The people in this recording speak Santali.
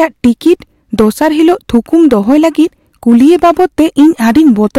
ᱨᱮᱭᱟᱜ ᱴᱤᱠᱤᱴ ᱫᱚᱥᱟᱨ ᱦᱤᱞᱳᱜ ᱛᱷᱩᱠᱩᱢ ᱫᱚᱦᱚᱭ ᱞᱟᱹᱜᱤᱫ ᱠᱩᱞᱤᱭᱮ ᱵᱟᱵᱚᱫᱛᱮ ᱤᱧ ᱟᱹᱰᱤᱧ ᱵᱚᱛᱚᱨᱟᱭ